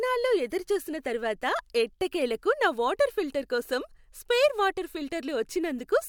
ఇన్నాళ్ళు ఎదురుచూసిన తర్వాత ఎట్టకేలకు నా వాటర్ ఫిల్టర్ కోసం, స్పేర్ వాటర్ ఫిల్టర్లు వచ్చినందుకు